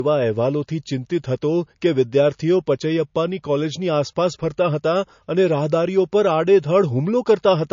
એવા અહેવાલોથી ચિંતિત હતો કે વિદ્યાર્થીઓ પચૈયપ્પાની કોલેજની આસપાસ ફરતાં હતાં અને રાહદારીઓ પર આડેધડ હુમલો કરતાં હતાં.